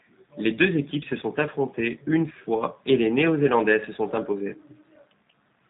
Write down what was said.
Les deux équipes se sont affrontées une fois et les néo-zélandais se sont imposés.